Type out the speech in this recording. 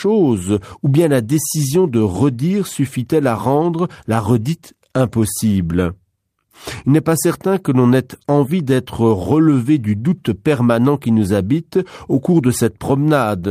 chose ou bien la décision de redire suffit-elle à rendre la redite impossible il n'est pas certain que l'on ait envie d'être relevé du doute permanent qui nous habite au cours de cette promenade